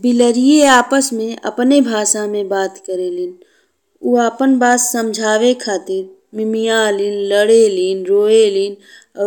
बिलरिए आपस में अपने भाषा में बात करेलिन। उ आपन बात समझावे खातिर मिमियालिन, लड़ेलिन, रोइलिन